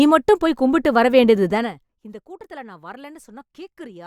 மட்டும் போய் கும்பிட்டு வர வேண்டியது தான? இந்த கூட்டத்தில நான் வரலேன்னு சொன்னா கேக்குறியா?